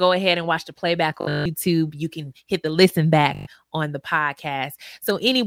go ahead and watch the playback on YouTube. You can hit the listen back on the podcast. So, anyway,